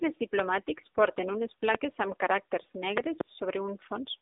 diplomàtics porten unes plaques amb caràcters negres sobre un fons